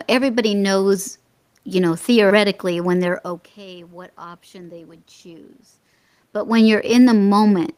everybody knows, you know, theoretically when they're okay what option they would choose. But when you're in the moment